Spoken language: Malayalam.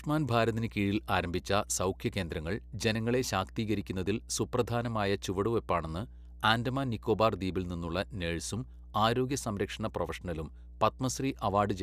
ഭാരതിന് കീഴിൽ ആരംഭിച്ച സൗഖ്യ കേന്ദ്രങ്ങൾ ജനങ്ങളെ ശാക്തീകരിക്കുന്നതിൽ സുപ്രധാനമായ ചുവടുവയ്പാണെന്ന് ആൻഡമാൻ നിക്കോബാർ ദ്വീപിൽ നിന്നുള്ള നഴ്സും ആരോഗ്യസംരക്ഷണ പ്രൊഫഷണലും പത്മശ്രീ അവാർഡ്